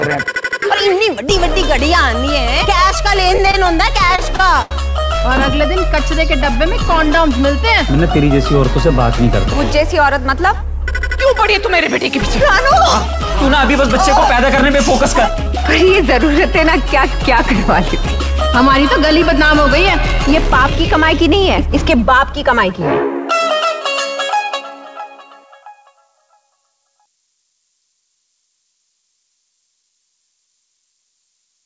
रहे हैं पर इतनी बड़ी बड़ी गड़िया आनी है का लेन देन होता कैश का और अगले दिन कचरे के डब्बे में कॉन्डोम्स मिलते हैं मैंने तेरी जैसी औरतों से बात नहीं करता मुझ जैसी औरत मतलब क्यों पड़ी है तू मेरे बेटे के पीछे तू ना अभी बस बच्चे को पैदा करने में फोकस कर पर ये जरूरत है ना क्या क्या करवा लेती हमारी तो गली बदनाम हो गई है ये पाप की कमाई की नहीं है इसके बाप की कमाई की है